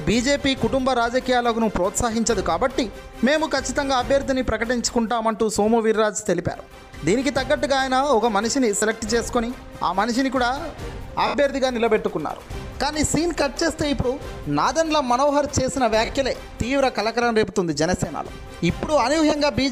BJP కుటుంబ రాజకీయాలను ప్రోత్సహించదు కాబట్టి మేము ఖచ్చితంగా అభ్యర్థిని ప్రకటించుకుంటామంటూ సోము వీర్రాజ్ తెలిపారు దీనికి తగ్గట్టుగా ఆయన ఒక మనిషిని సెలెక్ట్ చేసుకొని ఆ మనిషిని కూడా అభ్యర్థిగా నిలబెట్టుకున్నారు కానీ సీన్ కట్ చేస్తే ఇప్పుడు నాదన్ల మనోహర్ చేసిన వ్యాఖ్యలే తీవ్ర కలకలం రేపుతుంది జనసేనలో ఇప్పుడు అనూహ్యంగా